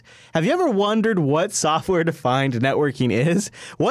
have you ever wondered what software defined networking is? What